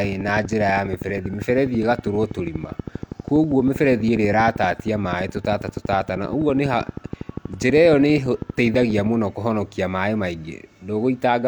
na ngĩra ya mĩberethi, mĩberethi ĩgatũrwo tũrima, kũoguo mĩberethi ĩo ĩratatia maĩ tũtata tũtata, ũguo njĩra ĩo nĩ ĩteithagia mũno kũhonokia maĩ maingĩ, ndũgũitanga